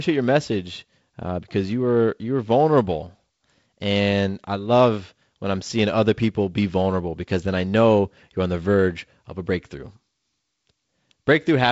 your message uh, because you were you were vulnerable, and I love when I'm seeing other people be vulnerable because then I know you're on the verge of a breakthrough. Breakthrough